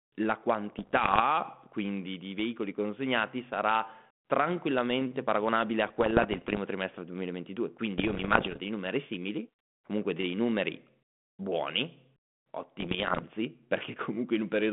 la quantità, quindi di veicoli consegnati, sarà tranquillamente paragonabile a quella del primo trimestre 2022. Quindi io mi immagino dei numeri simili, comunque dei numeri buoni, ottimi anzi, perché comunque in un periodo